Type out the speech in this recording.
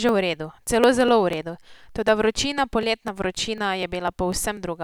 že v redu, celo zelo v redu, toda vročina, poletna vročina je bila povsem druga